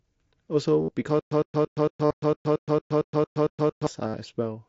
also because sectors are as well